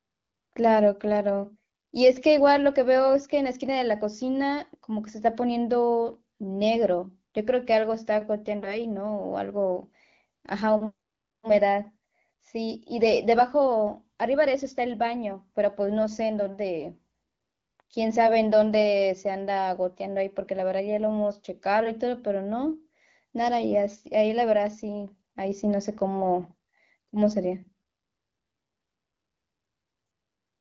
Claro, claro. Y es que igual lo que veo es que en la esquina de la cocina como que se está poniendo negro. Yo creo que algo está goteando ahí, ¿no? O algo, ajá, hum- humedad. Sí, y de debajo, arriba de eso está el baño, pero pues no sé en dónde. Quién sabe en dónde se anda goteando ahí, porque la verdad ya lo hemos checado y todo, pero no, nada, y as- ahí la verdad sí, ahí sí no sé cómo, cómo sería.